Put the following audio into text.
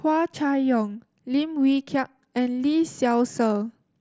Hua Chai Yong Lim Wee Kiak and Lee Seow Ser